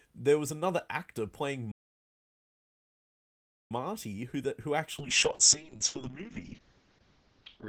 There was another actor playing Marty who that who actually shot scenes for the movie. Really? So Michael J. Fox was